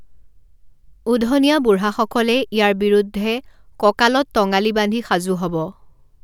উধনীয়া বুঢ়া সকলে ইয়াৰ বিৰুদ্ধে কঁকালত টঙালি বান্ধি সাজু হ'ব।